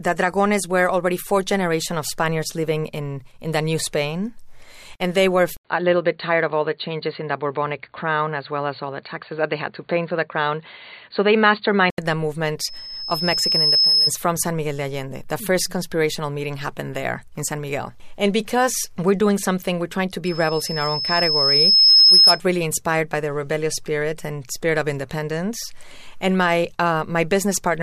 the dragones were already four generations of Spaniards living in, in the New Spain. And they were a little bit tired of all the changes in the Bourbonic crown, as well as all the taxes that they had to pay for the crown. So they masterminded the movement of Mexican independence from San Miguel de Allende. The first mm-hmm. conspirational meeting happened there in San Miguel. And because we're doing something, we're trying to be rebels in our own category, we got really inspired by the rebellious spirit and spirit of independence. And my uh, my business partner